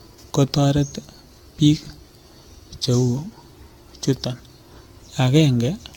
kotoret bik cheu chuton agenge